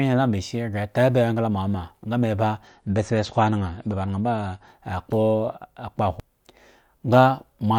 he lo machine gre ete aba ngla awo ma nga me ba be sku ana ba aa kpokhwo ma